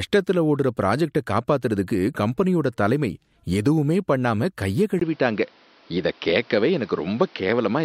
நஷ்டத்துல ஓடுற பிராஜக்ட்ட காப்பாத்தறதுக்கு கம்பெனியோட தலைமை எதுவுமே பண்ணாம கைய கழுவிட்டாங்க, இத கேக்கவே எனக்கு ரொம்ப கேவலமா